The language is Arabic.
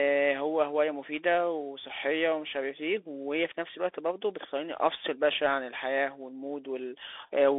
آه هو هوايه مفيده وصحيه ومش عارف ايه وهي في نفس الوقت برضه بتخليني افصل بقى شويه عن الحياه والمود وال آه